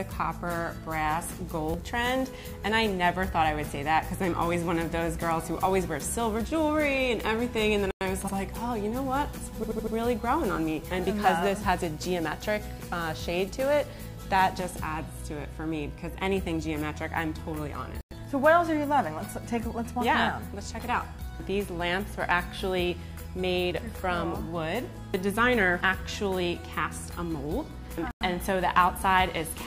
copper, brass, gold trend, and I never thought I would say that because I'm always one of those girls who always wears silver jewelry and everything, and then I was like, oh, you know what? It's really growing on me. And because this has a geometric uh, shade to it, that just adds to it for me because anything geometric, I'm totally on it. So what else are you loving? Let's take let's walk yeah, around. let's check it out. These lamps were actually made from wood. The designer actually cast a mold and so the outside is